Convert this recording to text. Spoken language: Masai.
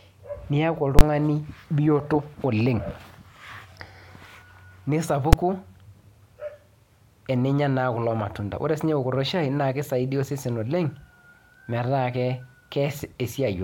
Niaku oltung'ani bioto, nisapuku eninya naa kulo matunda. Ore siininye eokoto e shai naa kitobirr osesen oleng' metaa kees esiai